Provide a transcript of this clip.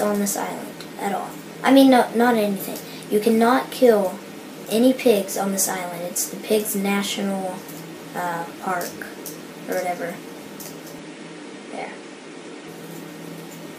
on this island at all. I mean, no, not anything. You cannot kill any pigs on this island. It's the pig's national uh, park or whatever.